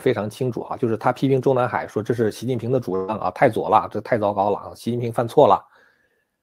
非常清楚哈，就是他批评中南海说这是习近平的主张啊，太左了，这太糟糕了啊，习近平犯错了。